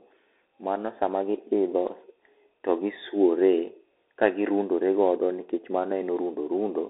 mano sama giidho, to gisuore kagirundore godo nikech mano en orundo rundo